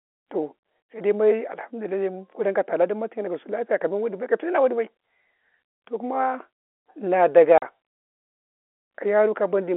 toh sai dai bay, alhamdu mugodanka' wa tala dam ma tun gu ka dusu lafiya ka tumo waɗi bay, toh kuma naa daga a yaroka menɗi